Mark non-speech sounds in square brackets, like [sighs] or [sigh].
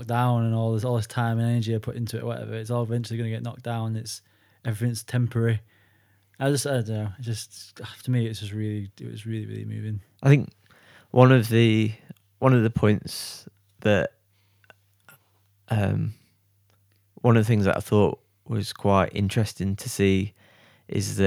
down, and all this all this time and energy I put into it, whatever. It's all eventually gonna get knocked down. It's everything's temporary. I just I don't know. just [sighs] to me, it's just really it was really really moving. I think one of the one of the points that um one of the things that I thought was quite interesting to see is